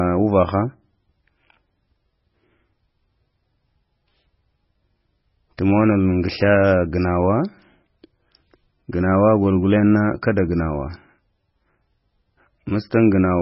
uvəvə, tu monŋ thlanə ngsla ghənəwə, ghənəwə golo nə kəɗə ghənəwə mustənŋ ghənəwə